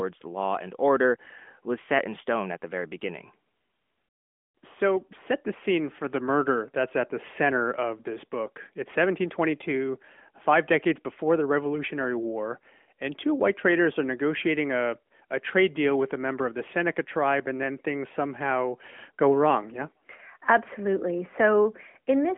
law and order was set in stone at the very beginning. So set the scene for the murder that's at the center of this book. It's 1722, five decades before the Revolutionary War, and two white traders are negotiating a, a trade deal with a member of the Seneca tribe, and then things somehow go wrong, yeah? Absolutely. So, in this